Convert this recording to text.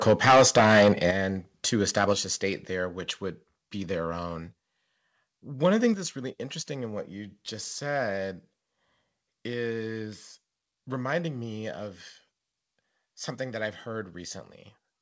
Palestine and to establish a state there which would be their own. One of the things that's really interesting in what you just said is reminding me of something that I've heard recently,